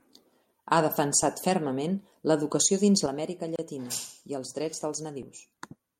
Ha defensat fermament l'educació dins Amèrica Llatina i els drets dels nadius.